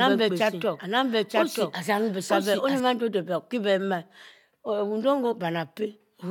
mkpinsi anang beh chatok. Osii asanghibi sabeh oni mando odeh oki beh omah e. Ewudong o bani apeh